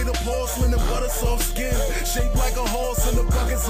soft skin, shaped like a horse and the buckets